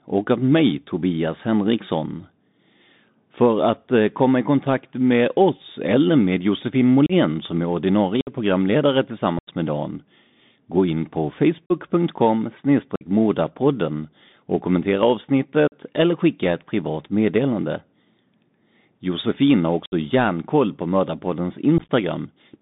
och av mig Tobias Henriksson. För att eh, komma i kontakt med oss eller med Josefin Måhlén som är ordinarie programledare tillsammans med Dan, gå in på facebook.com modapodden och kommentera avsnittet eller skicka ett privat meddelande. Josefin har också järnkoll på Mördarpoddens Instagram